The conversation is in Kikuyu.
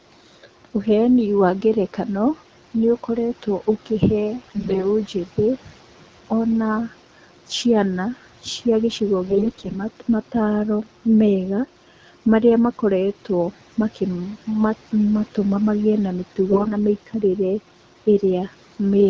Ũheyani wa ngerekano, nĩ ũkoretwo ũkĩhe mbeũ njĩthĩ, ona ciana cia gĩcigo gĩkĩ mataro mega marĩa makoretwo makĩmatũma magĩe na mĩtugo na mĩikarĩre ĩrĩa